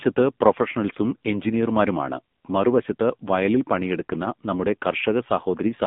വശത്ത് പ്രൊഫഷണൽസും എഞ്ചിനീയർമാരുമാണ്, മറുവശത്ത് വയലിൽ പണിയെടുക്കുന്ന നമ്മുടെ കർഷക സഹോദരീ